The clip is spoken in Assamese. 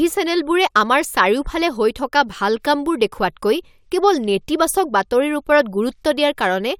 চেনেলবোৰে আমাৰ চাৰিওফালে হৈ থকা ভাল কামবোৰ দেখুওৱাতকৈ কেৱল নেতিবাচক বাতৰিৰ ওপৰত গুৰুত্ব দিয়াৰ কাৰণে